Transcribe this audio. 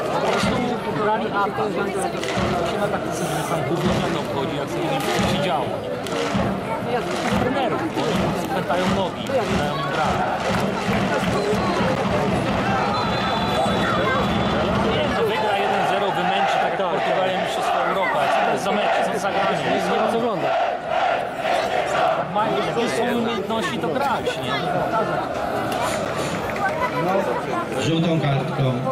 pokorali apka. Siema tak to sobie na gówniany obchodzi, jak sobie nic się działo. Ja się trenerów, bo oni spętają nogi, dają im brak. Wygra 1-0, wymęczy tak tak. Portugalię mistrzostwa Europa. Co to za mecz? Co za granie? Nic nie rozogląda. Mają jakieś umiejętności, to grać, nie? Żółtą kartką